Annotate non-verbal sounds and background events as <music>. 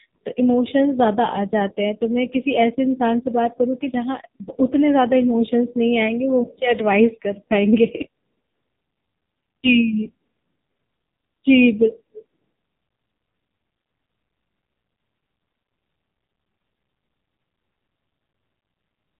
तो इमोशंस ज्यादा आ जाते हैं तो मैं किसी ऐसे इंसान से बात करूं कि जहाँ उतने ज्यादा इमोशंस नहीं आएंगे वो मुझे एडवाइस कर पाएंगे <laughs> जी जी बिल्कुल